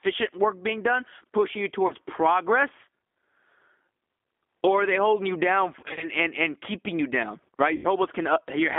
efficient work being done, pushing you towards progress? Or are they holding you down and, and, and keeping you down, right? habits can, uh, your